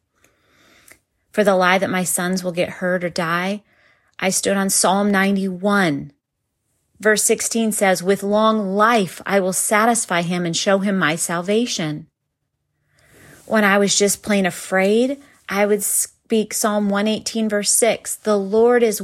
For the lie that my sons will get hurt or die, I stood on Psalm 91. Verse 16 says, With long life I will satisfy him and show him my salvation. When I was just plain afraid, I would speak Psalm 118 verse 6, the Lord is